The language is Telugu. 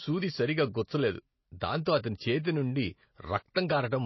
సూది సరిగ్గా గుచ్చలేదు, దాంతో అతని చేతి నుండి రక్తం కారటం